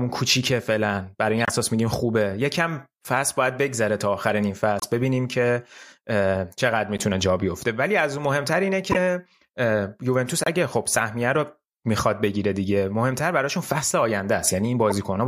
کوچیکه فعلا برای این اساس میگیم خوبه یکم فصل باید بگذره تا آخر نیم فصل ببینیم که چقدر میتونه جا بیفته ولی از اون مهمتر اینه که یوونتوس اگه خب سهمیه رو میخواد بگیره دیگه مهمتر براشون فصل آینده است یعنی این بازیکن